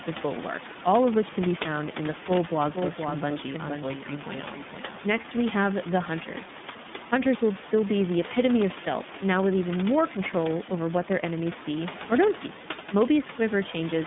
bulwark, all of which can be found in the full blog post from Bungie on Void 3.0. Next, we have the Hunters. Hunters will still be the epitome of stealth, now with even more control over what their enemies see or don't see. Moebius quiver changes